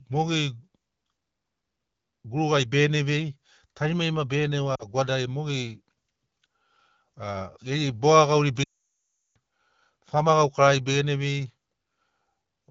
mogeri gurugari begene vei tarimarima begene vaga goadari mogeri a geri boga gauri begene fama gaukarari begene vei